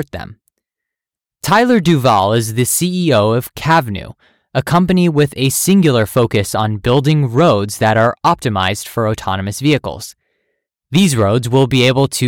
them? Tyler Duvall is the CEO of Cavnue, a company with a singular focus on building roads that are optimized for autonomous vehicles. These roads will be able to